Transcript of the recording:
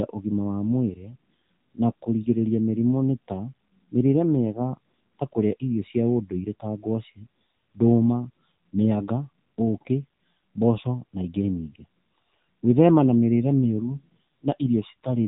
ũgima wa mwĩrĩ na kũrigĩrĩria mĩrimũ nĩ ta: mĩrĩĩre mĩega ta kũrĩa irio cia ũndũire ta ngwaci, ndũma, mĩanga, ũkĩ, mboco na ingĩ nyingĩ. Gwĩthema na mĩrĩĩre mĩũru na irio citarĩ